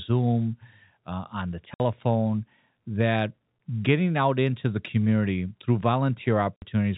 Zoom, uh, on the telephone, that getting out into the community through volunteer opportunities